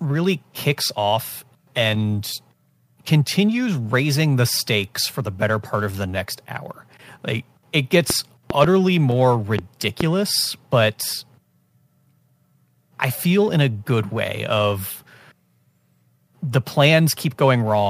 really kicks off and continues raising the stakes for the better part of the next hour. Like it gets utterly more ridiculous, but I feel in a good way of the plans keep going